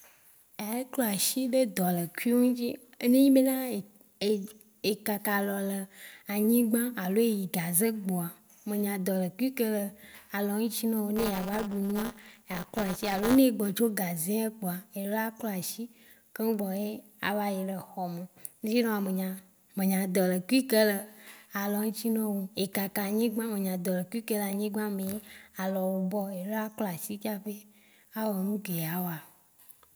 Eya klɔ ashi be dɔa le kui o dzi, ne enyi be na e- e- e kaka alɔ le anyigba alo eyi gaze gbɔa, me nya adɔle kui ke le alɔ ŋtsi nao ne eya va ɖunu a kpɔ ashi alo ne egbɔ tso gazea kpɔa eɖo la klɔ ashi keŋgbɔ a yi- a va yi le hɔ me. Shinon me ny- me nya adɔ le kui ke le alɔ ŋtsi nao. Ekaka anyigba, me nya adɔle kui ke le anyigba me yi alɔ wo gbɔ. O ɖo la klɔ ashi tsã ƒe a wɔ ŋke ya wɔa.